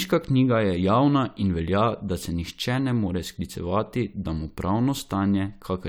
knjiga je javna in velja, da se nihče ne more sklicevati, da mu pravno stanje,